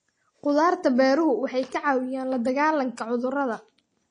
Khudaarta beeruhu waxay ka caawiyaan la dagaalanka cudurada.